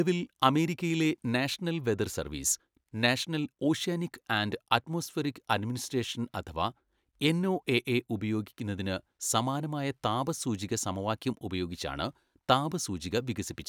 നിലവിൽ, അമേരിക്കയിലെ national weather service, national oceanic and atmospheric administration അഥവാ എൻഒഎഎ ഉപയോഗിക്കുന്നതിന് സമാനമായ താപ സൂചിക സമവാക്യം ഉപയോഗിച്ചാണ് താപ സൂചിക വികസിപ്പിച്ചത്.